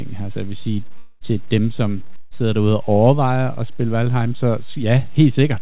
her. Så jeg vil sige, til dem, som sidder derude og overvejer at spille Valheim, så ja, helt sikkert,